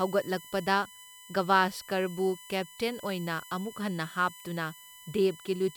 ꯍꯧꯒꯠꯂꯛꯄꯗ ꯒꯚꯥꯁꯀꯔꯕꯨ ꯀꯦꯞꯇꯦꯟ ꯑꯣꯏꯅ ꯑꯃꯨꯛ ꯍꯟꯅ ꯍꯥꯞꯇꯨꯅ ꯗꯦꯕꯀꯤ